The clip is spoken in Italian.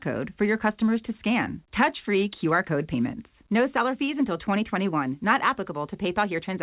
code for your customers to scan. Touch free QR code payments. No seller fees until 2021, not applicable to PayPal here